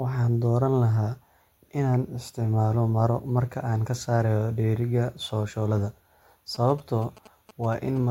waxaan dooran lahaa inaan isticmaalo maro marka aan ka saarayo dheriga shooladda. Sababtu waa in